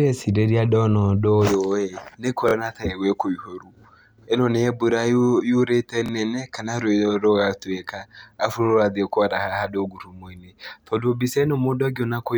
ndĩrecirĩria ndona ũndũ ũyũ-ĩ, nĩ kuona taĩ gwĩkũihũru. Ĩno nĩ mbura yurĩte nene kana rũĩ rũgatuĩka, arabu rũrathiĩ kwaraha handũ ngurumo-inĩ, tondũ mbica ĩno mũndũ angĩona kũu